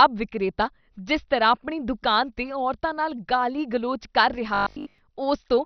ਵਿਕਰੇਤਾ ਜਿਸ ਤਰ੍ਹਾਂ ਆਪਣੀ ਦੁਕਾਨ 'ਤੇ ਔਰਤਾਂ ਨਾਲ ਗਾਲੀ ਗਲੋਚ ਕਰ ਰਿਹਾ ਸੀ, ਉਸ ਤੋਂ